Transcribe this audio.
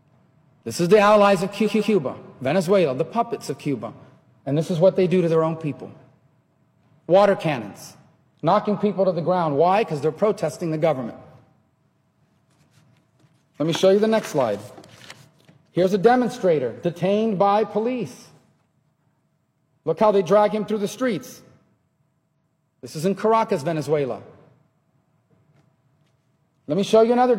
This is the allies of Cuba, Venezuela, the puppets of Cuba. And this is what they do to their own people water cannons, knocking people to the ground. Why? Because they're protesting the government. Let me show you the next slide. Here's a demonstrator detained by police. Look how they drag him through the streets. This is in Caracas, Venezuela. Let me show you another